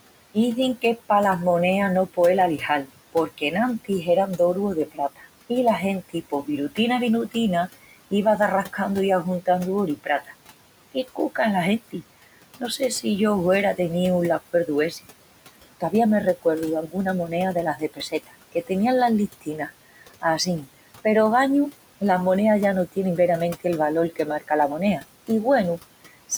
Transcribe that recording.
Izin qu'es palas moneas no poel alixal, porque enantis eran d'oru o de prata i la genti pos virutina a virutina diva arrascandu i ajuntandu oru i prata. Qué cuca es la genti! No sé si yo huera teníu'l acuerdu essi. Tovía me recuerdu d'anguna monea delas de peseta, que tenía las listinas assín peru ogañu las moneas ya no tienin veramenti el valol que marca la monea i, güenu, se